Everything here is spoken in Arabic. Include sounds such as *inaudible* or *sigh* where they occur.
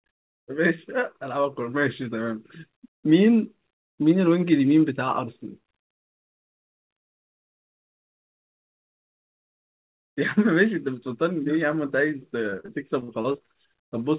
ماشي *laughs* آه، العب الكورة ماشي تمام مين مين الوينج اليمين بتاع ارسنال *laughs* يا عم ماشي انت بتفطرني ليه يا عم انت عايز ت- تكسب وخلاص طب بص